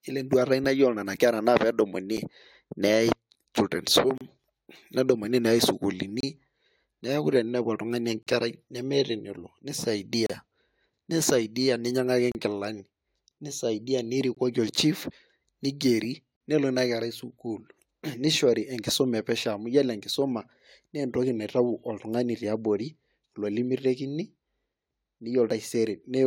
Yiolo enduata enina kera naa pee edumuni neyai childrens home nedumuni neyai sukuulini ,neeku teninepu oltungani enkerai nemeeta enelo nisaidia ninyangaki nkilani, nirikoki olchief neigeri nelo ina kerai sukuulin. nishori enkisuma epesho amu yiolo enkisuma anaa entoki naitayu oltungani tiabori lemitekini mpaka yiolo taisere